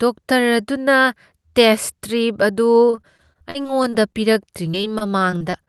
doctor ꯑꯗꯨꯅ test strip ꯑꯗꯨ ꯑꯩꯉꯣꯟꯗ ꯄꯤꯔꯛꯇ꯭ꯔꯤꯉꯩ ꯃꯃꯥꯡꯗ